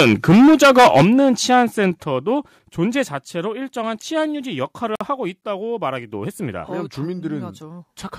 근무자가 없는 치안센터도 존재 자체로 일정한 치안 유지 역할을 하고 있다고 말하기도 했습니다. 어, 주민들은 당연하죠.